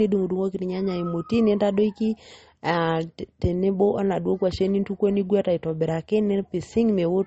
nidungdungoki irnyanya emoti aa tenebo onaduoo kwashen nintukuo , nigwet aitobiraki , nipising meoto,